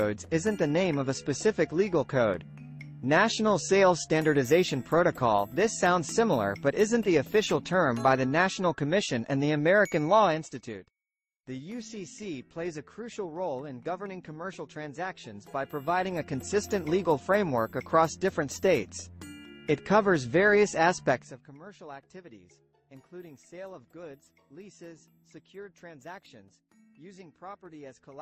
Codes isn't the name of a specific legal code. National Sales Standardization Protocol This sounds similar but isn't the official term by the National Commission and the American Law Institute. The UCC plays a crucial role in governing commercial transactions by providing a consistent legal framework across different states. It covers various aspects of commercial activities, including sale of goods, leases, secured transactions, using property as